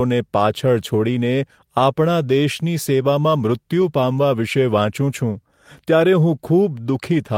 પાછળ છોડીને આપણા દેશની સેવામાં મૃત્યુ પામવા વિશે વાંચું છું, ત્યારે હું ખૂબ દુઃખી